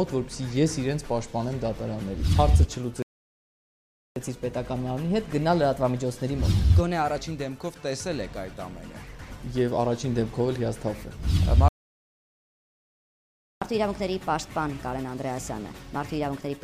մոտ, որպեսզի ես իրենց պաշտպանեմ դատարաններից։ Հարցը չլուծեցիր պետական մարմնի հետ, գնա լրատվամիջոցների մոտ։ Գոնե առաջին դեմքով տեսել եք այդ ամենը եւ առաջին դեպքով էլ հիասթափ է։ Մարդու իրավունքների պաշտպան Կարեն Անդրեասյանը։ Մարդու իրավունքների